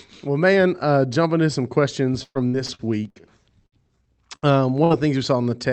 Well, man, uh, jumping to some questions from this week. Um, one of the things we saw in the text